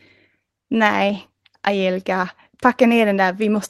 nej, Ajelka, packa ner den där, vi måste